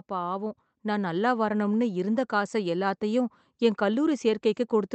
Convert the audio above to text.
பாவம் நான் நல்லா வரணும்னு இருந்த காச எல்லாத்தையும் என் கல்லூரி சேர்க்கைக்கு